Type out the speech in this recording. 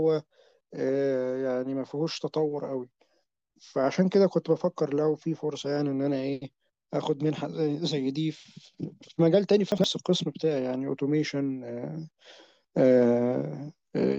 هو آه، يعني ما فيهوش تطور قوي فعشان كده كنت بفكر لو في فرصة يعني ان انا ايه اخد منحة زي زي دي في في مجال تاني في نفس القسم بتاعي يعني اوتوميشن آه، آه،